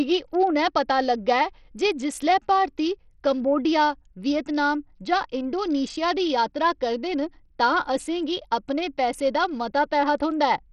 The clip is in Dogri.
मिगी हुनै पता लग्गा ऐ जे जिसलै भारती कंबोडिया, वियतनाम जां इंडोनेशिया दी यात्रा करदे न तां असें गी अपने पैसें दा मता पैहा थ्होंदा ऐ।